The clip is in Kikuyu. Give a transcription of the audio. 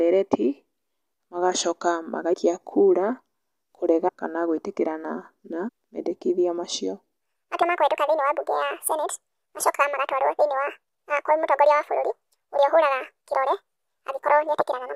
ndereti magacoka magaikia kũra kũregana kana gwĩtĩkĩrana na mendekithia macio. Matuĩka ma kũhetũka thĩiniĩ wa mbunge ya senate macokaga magatwarwo thĩiniĩ wa , kwĩ mũtongoria wa bũrũri, ũrĩa ũhũraga kĩrore, angĩkorwo nĩetĩkĩrana